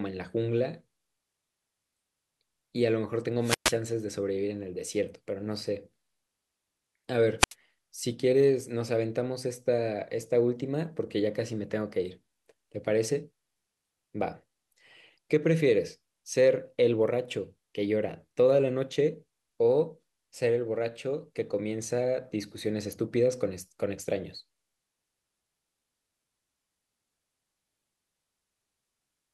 en la jungla y a lo mejor tengo chances de sobrevivir en el desierto, pero no sé. A ver, si quieres, nos aventamos esta, esta última porque ya casi me tengo que ir. ¿Te parece? Va. ¿Qué prefieres? ¿Ser el borracho que llora toda la noche o ser el borracho que comienza discusiones estúpidas con, es- con extraños?